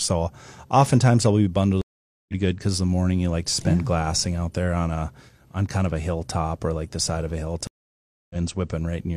So oftentimes I'll be bundled pretty good because the morning you like to spend yeah. glassing out there on a on kind of a hilltop or like the side of a hilltop, wind's whipping right in your